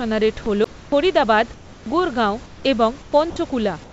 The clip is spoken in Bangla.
কমিশনারেট হল ফরিদাবাদ, গুরগাঁও এবং পঞ্চকুলা।